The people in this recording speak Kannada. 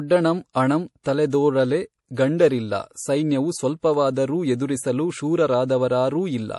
ಒಡ್ಡಣಮ್ ಅಣಂ ತಲೆದೋಱಲೆ ಗಂಡರಿಲ್ಲ ಸೈನ್ಯವು ಸ್ವಲ್ಪವಾದರೂ ಎದುರಿಸಲು ಶೂರರಾದವರಾರೂ ಇಲ್ಲ.